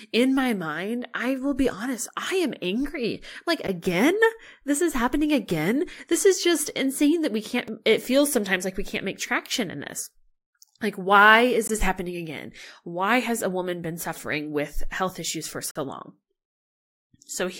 In my mind, I will be honest, I am angry. Like, again? This is happening again? This is just insane that we can't, it feels sometimes like we can't make traction in this like why is this happening again why has a woman been suffering with health issues for so long so